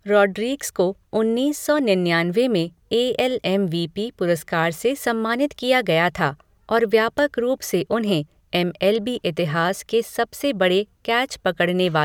Rodriguez को उन्नीस सौ निन्यानवे में A L M V P पुरस्कार से सम्मानित किया गया था और व्यापक रूप से उन्हें एम एल बी इतिहास के सबसे बड़े कैच पकड़ने